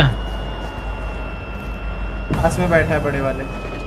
पास में बैठा है बड़े वाले